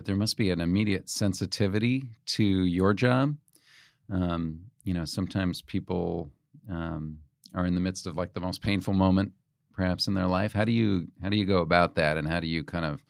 there must be an immediate sensitivity to your job. Um, you know, sometimes people um, are in the midst of like the most painful moment perhaps in their life. How do you how do you go about that, and how do you kind of